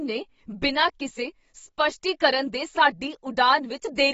ਨੇ ਬਿਨਾਂ ਕਿਸੇ ਸਪੱਸ਼ਟੀਕਰਨ ਦੇ ਸਾਡੀ ਉਡਾਣ ਵਿੱਚ ਦੇਰੀ